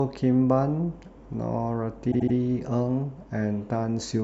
Kim Ban Norothy Ng and Tan Siew